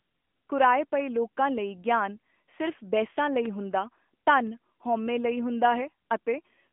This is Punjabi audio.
ਕੁਰਾਹੇ ਪਏ ਲੋਕਾਂ ਲਈ ਗਿਆਨ ਸਿਰਫ ਬਹਿਸਾਂ ਲਈ ਹੁੰਦਾ ਧਨ ਹਉਮੈ ਲਈ ਹੁੰਦਾ ਹੈ ਅਤੇ